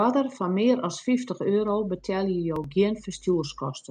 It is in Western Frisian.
oarder fan mear as fyftich euro betelje jo gjin ferstjoerskosten.